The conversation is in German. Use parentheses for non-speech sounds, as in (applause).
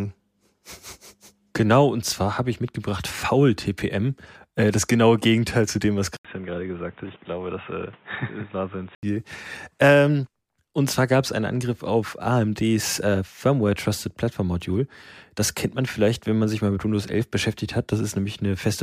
Genau, und zwar habe ich mitgebracht Foul TPM. Äh, das genaue Gegenteil zu dem, was Christian gerade gesagt hat. Ich glaube, das äh, (laughs) war sein Ziel. Ähm, und zwar gab es einen Angriff auf AMDs äh, Firmware Trusted Platform Module. Das kennt man vielleicht, wenn man sich mal mit Windows 11 beschäftigt hat. Das ist nämlich eine feste